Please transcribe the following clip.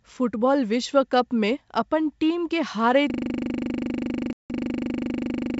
Football विश्व कपमे अपन टीमकेँ हारैत छल।